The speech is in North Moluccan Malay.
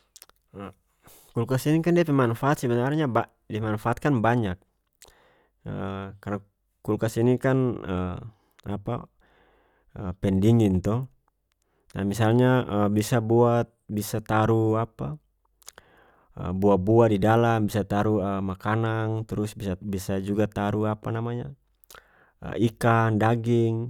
kulkas ini kan dia pe manfaat sebenarnya ba-dimanfaatkan banyak kalu kulkas ini kan apa pendingin to misalnya bisa buat bisa taru apa buah buah di dalam bisa taru makanang trus bisa-bisa juga taru apa namanya ikan daging